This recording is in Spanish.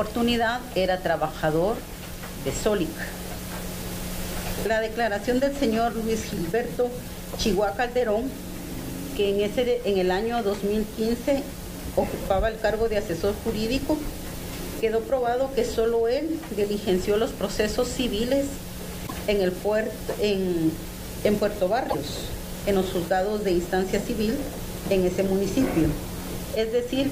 oportunidad era trabajador de Solic. La declaración del señor Luis Gilberto Chihuahua Calderón, que en, ese, en el año 2015 ocupaba el cargo de asesor jurídico, quedó probado que solo él diligenció los procesos civiles en, el puerto, en, en Puerto Barrios, en los juzgados de instancia civil en ese municipio. Es decir,